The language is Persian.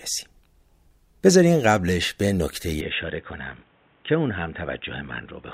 میرسیم بذارین قبلش به نکته اشاره کنم که اون هم توجه من رو به